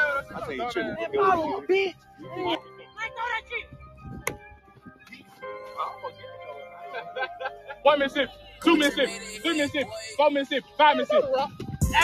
one miss it, two miss it, three miss it, four miss it, five miss it. sip.